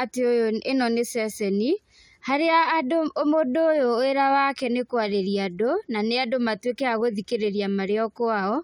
atĩ ũyũ, ĩno nĩ ceceni, harĩa andũ, mũndũ ũyũ wĩra wake nĩ kwarĩria andũ, harĩa andũ nĩ andũ matwĩke a gũthikĩrĩria marĩ o kwao,